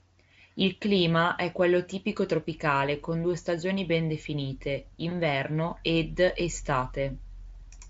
Il clima è quello tipico tropicale con due stagioni ben definite: inverno ed estate.